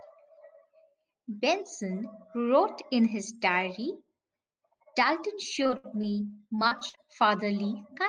Benson wrote in his diary "Dalton showed me much fatherly